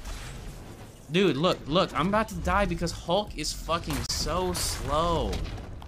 Dude, look, look, I'm about to die because Hulk is fucking so slow.